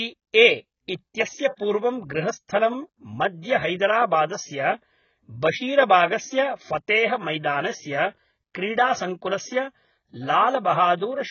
ए इत्यस्य पूर्वं गृहस्थलं मध्यहैदराबादस्य बशीरबागस्य फतेह मैदानस्य क्रीडासङ्कुलस्य